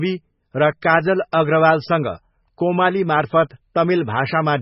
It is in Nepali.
रवि र काजल अग्रवालसँग कोमालीमार्फत तमिल भाषामा